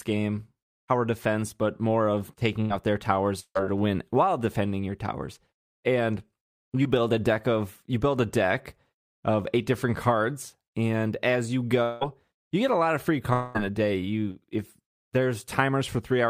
game, tower defense, but more of taking out their towers order to win while defending your towers. And you build a deck of you build a deck of eight different cards, and as you go, you get a lot of free cards in a day. You if there's timers for three hour